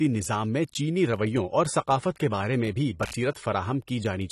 نظام میں چینی رویوں اور ثقافت کے بارے میں بھی بصیرت فراہم کی جانی